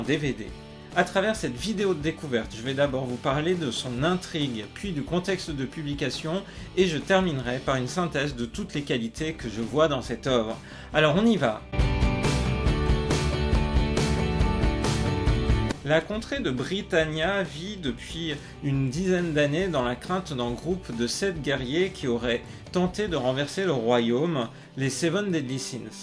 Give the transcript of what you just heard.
DVD. À travers cette vidéo de découverte, je vais d'abord vous parler de son intrigue, puis du contexte de publication, et je terminerai par une synthèse de toutes les qualités que je vois dans cette œuvre. Alors on y va La contrée de Britannia vit depuis une dizaine d'années dans la crainte d'un groupe de sept guerriers qui auraient tenté de renverser le royaume, les Seven Deadly Sins.